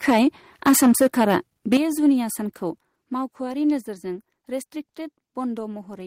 बिनिखाय आसाम सोरखारा बे जुनिया सानखौ मावख'आरि नोजोरजों रेस्ट्रिक्टेड बन्द महरै